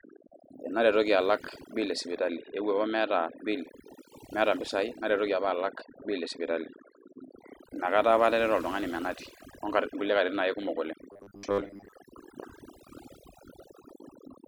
meeta bill esipitali mewta mpisai neretoki alak bill esipitali nakara apa atareto oltung'ani menati onkulie katitin apa kumok oleng, ashe oleng'.